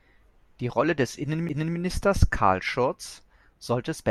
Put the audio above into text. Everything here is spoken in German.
Die Rolle des Innenministers Carl Schurz sollte